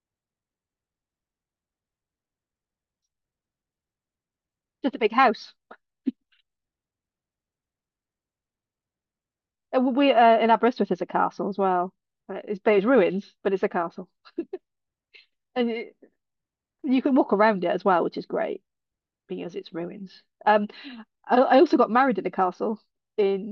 just a big house. Uh, We uh, in Aberystwyth there's a castle as well. Uh, It's but it's ruins, but it's a castle, and it, you can walk around it as well, which is great because it's ruins. Um, I, I also got married in a castle in